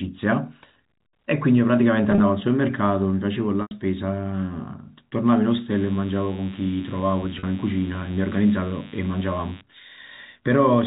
amicizia. E quindi io praticamente andavo al supermercato, mi facevo la spesa, tornavo in ostello e mangiavo con chi trovavo, diciamo, in cucina, e mi organizzavo e mangiavamo. Però